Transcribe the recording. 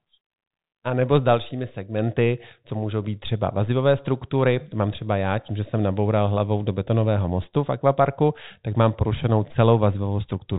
a nebo s dalšími segmenty, co můžou být třeba vazivové struktury. Mám třeba já, tím, že jsem naboural hlavou do betonového mostu v akvaparku, tak mám porušenou celou vazivovou strukturu